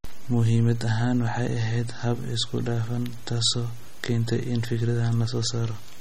Muhiimad ahaan, waxay ahayd habab isku dhafan taasoo keentay in fikradahan la soo saaro.